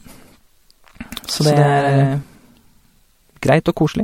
Så det er greit og koselig.